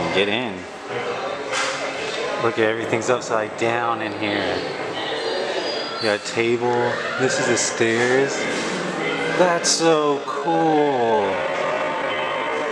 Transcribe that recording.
can get in. Look at everything's upside down in here. You got a table. This is the stairs. That's so cool.